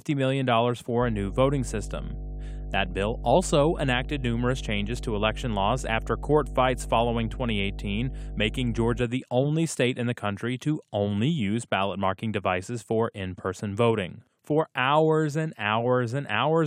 million for a new voting system. That bill also enacted numerous changes to election laws after court fights following 2018, making Georgia the only state in the country to only use ballot marking devices for in person voting. For hours and hours and hours